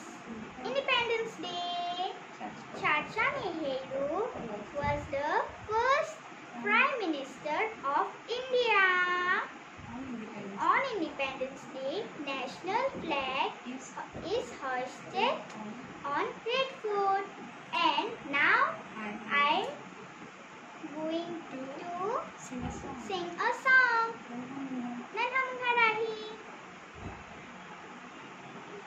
Independence Day. Chacha Nehru was the first Prime Minister national flag is hoisted on platform. And now I'm going to sing a song. Nan ham harahi.